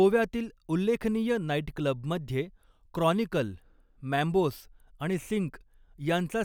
गोव्यातील उल्लेखनीय नाइटक्लबमध्ये क्रॉनिकल, मॅम्बोस आणि सिंक यांचा